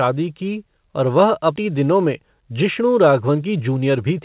शादी की और वह दिनों में जिष्णु राघवन की जूनियर भी